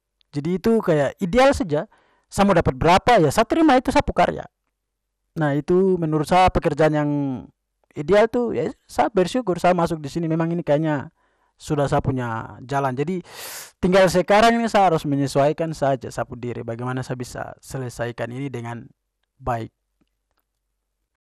Jadi itu kayak ideal saja sa mau dapat berapa ya sa terima itu sa pu karya. Nah, itu menurut saya pekerjaan yang ideal tu ya itu. Sa bersyukur sa masuk di sini. Memang ini kayaknya sudah sa punya jalan. Jadi tinggal sekarang ini sa harus menyesuaikan saja sa pu diri bagaimana sa bisa selesaikan ini dengan baik.